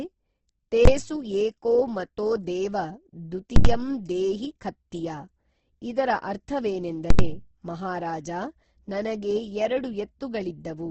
ತೇ ಸು ಏಕೋ ಮತೋ ದೇವ ದುತಿಯಂ ದೇಹಿ ಖತ್ತಿಯ ಇದರ ಅರ್ಥವೇನೆಂದರೆ ಮಹಾರಾಜಾ ನನಗೇ ಎರಡು ಎತ್ತುಗಳಿದ್ದುವು